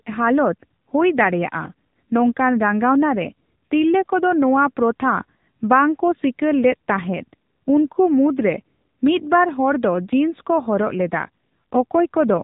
ᱦᱟᱞᱚᱛ ᱦᱳᱭ ᱫᱟᱲᱮᱭᱟᱜᱼᱟ ᱱᱚᱝᱠᱟᱱ ᱨᱟᱸᱜᱟᱣᱱᱟ ᱨᱮ ᱛᱤᱨᱞᱟᱹ ᱠᱚᱫᱚ ᱱᱚᱣᱟ ᱯᱨᱚᱛᱷᱟ ᱵᱟᱝᱠᱚ ᱥᱤᱠᱟᱹᱨ ᱞᱮᱫ ᱛᱟᱦᱮᱫ, ᱩᱱᱠᱩ ᱢᱩᱫᱽ ᱨᱮ ᱢᱤᱫᱵᱟᱨ ᱦᱚᱲ ᱫᱚ ᱡᱤᱱᱥ ᱠᱚ ᱦᱚᱨᱚᱜ ᱞᱮᱫᱟ, ᱚᱠᱚᱭ ᱠᱚᱫᱚ